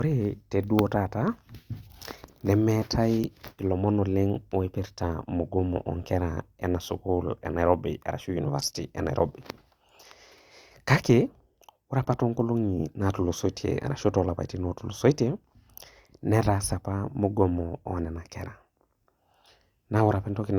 Ore te duo taata nemetai lomon oipirta mugomo oonkera enasukil e Nairobi, ashu university of nairobi kake ore apa tonkolongi natulusoitie ashu tolapaitin otulosoitie netaase apa mugomo oonona kera na ore apa entoki